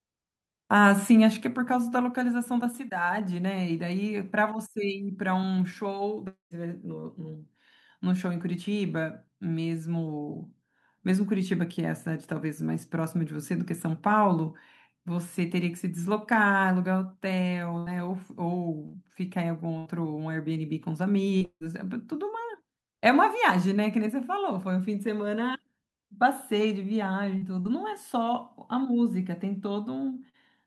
Ah, sim, acho que é por causa da localização da cidade, né? E daí, para você ir para um show, você vai no, no, no show em Curitiba, mesmo, mesmo Curitiba, que é a cidade talvez mais próxima de você do que São Paulo, você teria que se deslocar, alugar hotel, né? Ou, ou ficar em algum outro, um Airbnb com os amigos, assim, é tudo uma, é uma viagem, né? Que nem você falou, foi um fim de semana, passeio de viagem, tudo. Não é só a música, tem todo um